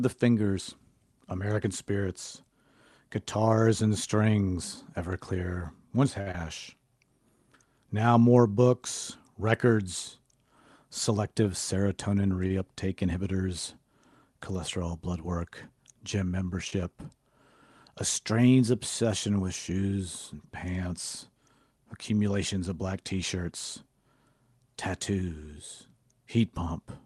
the fingers, American spirits, guitars and strings, Everclear, once hash. Now more books, records, selective serotonin reuptake inhibitors, cholesterol blood work, gym membership, a strange obsession with shoes and pants, accumulations of black t shirts, tattoos, heat pump,